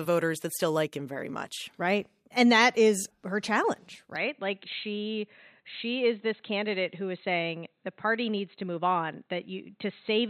voters that still like him very much. Right. And that is her challenge, right? Like she she is this candidate who is saying the party needs to move on, that you to save